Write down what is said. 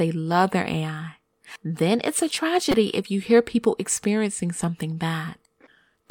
they love their AI. Then it's a tragedy if you hear people experiencing something bad.